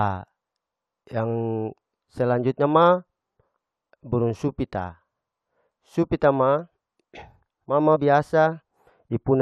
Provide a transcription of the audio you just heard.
yang selanjutnya ma burung supita, supita ma ma ma biasa ipuna